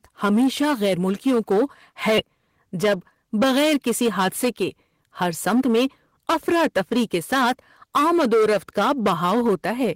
ہمیشہ غیر ملکیوں کو حیران جب بغیر کسی حادثے کے ہر سمت میں افراتفری کے ساتھ آمد و رفت کا بہاؤ ہوتا ہے۔